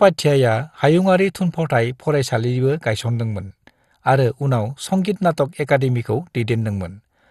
चट्ट'पाध्याया हायुङारि थुनफावथाय फरायसालिबो गायसनदोंमोन आरो उनाव संगीत नाटक एकादेमीखौ दैदेनदोंमोन,